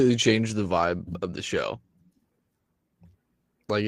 changed the vibe of the show. Like